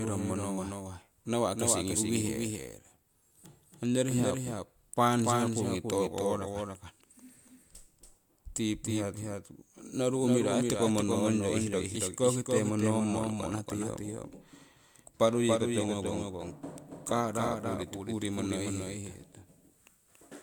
uruherong ti monowai, nawa' kesingii uwiherong tii monowai. Ongyori hiya panisiko kuungi tokoworokana tii hiya tiwori. Noru umiro aii tiko monoongyana roki ihhkokite monommo unukana tii paruyi koto ngoku ong colour yii opuritipurii monoihetong